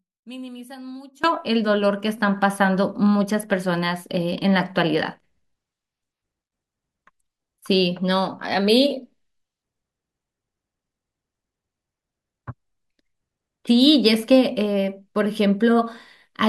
minimizan mucho el dolor que están pasando muchas personas eh, en la actualidad. Sí, no, a mí Sí, y es que, eh, por ejemplo,